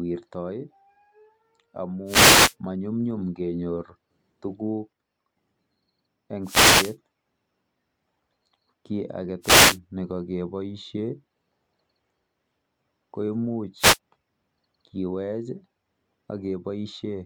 nikewirtoi amu manyumnyum kenyor tuguk eng sopet. Kiy aketugul nekakeboishe ko imuch kewech akeboishe